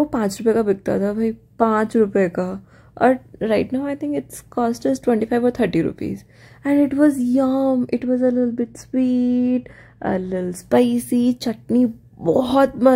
वो पाँच रुपये का बिकता था भाई पाँच रुपये का or right now i think it's cost us 25 or 30 rupees and it was yum it was a little bit sweet a little spicy chutney बहुत